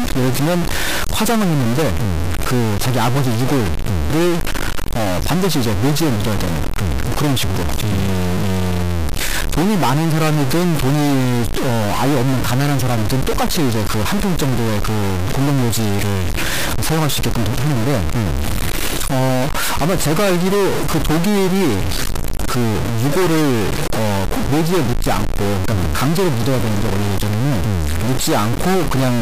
예를 들면 화장을 했는데 음. 그 자기 아버지 유골을 음. 어 반드시 이제 묘지에 묻어야 되는 음. 뭐 그런 식으로 음, 음. 음. 돈이 많은 사람이든 돈이 어 아예 없는 가난한 사람이든 똑같이 이제 그 한 평 정도의 그 공동 묘지를 어, 사용할 수 있게끔 하는데 음. 어 아마 제가 알기로 그 독일이 그 유골을 어 묘지에 묻지 않고 그러니까 그 음. 강제로 묻어야 되는데 원래 예전에는 음. 묻지 않고 그냥